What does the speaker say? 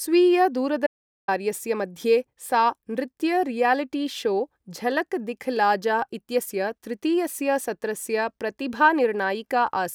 स्वीयदूरदर्शनकार्यस्य मध्ये सा नृत्य रियालिटी शो झलक दिखला जा इत्यस्य तृतीयस्य सत्रस्य प्रतिभानिर्णायिका आसीत्।